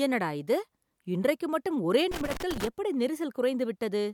என்னடா இது.. இன்றைக்கு மட்டும் ஒரே நிமிடத்தில் எப்படி நெரிசல் குறைந்துவிட்டது!